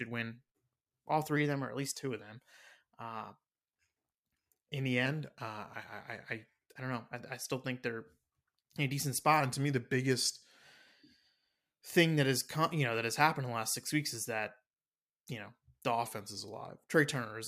win all three of them or at least two of them. Uh, in the end, uh, I, I, I, I, don't know. I, I still think they're in a decent spot. And to me, the biggest thing that has come, you know, that has happened in the last six weeks is that, you know, the offense is alive. Trey Turner is